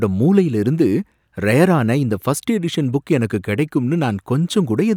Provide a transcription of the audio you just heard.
மூலைல இருந்து ரேரான இந்த ஃபஸ்ட் எடிஷன் புக் எனக்கு கடைக்கும்னு நான் கொஞ்சங்கூட